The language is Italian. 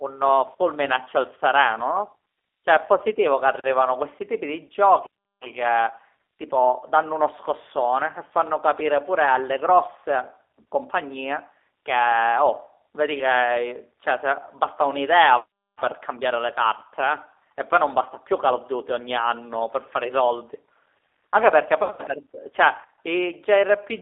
un oh, fulmine a ciel sereno, no? Cioè, è positivo che arrivano questi tipi di giochi che, tipo, danno uno scossone e fanno capire pure alle grosse compagnie che, oh, vedi che, cioè, se- basta un'idea per cambiare le carte, eh. E poi non basta più Call of Duty ogni anno per fare i soldi. Anche perché poi le persone, cioè, i JRPG